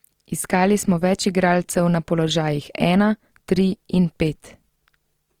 Iskali smo več igralcev na položajih ena, tri in pet.